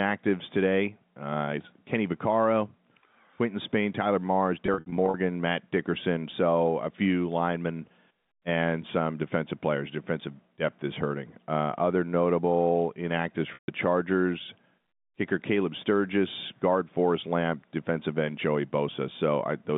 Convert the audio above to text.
inactives today. Uh, Kenny Vaccaro, Quinton Spain, Tyler Marz, Derrick Morgan, Matt Dickerson. So a few linemen and some defensive players. Defensive depth is hurting. Uh, other notable inactives for the Chargers kicker Caleb Sturgis, guard Forrest Lamp, defensive end Joey Bosa. So I, those